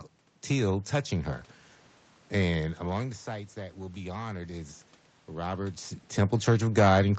Till touching her. And among the sites that will be honored is Robert's Temple Church of God in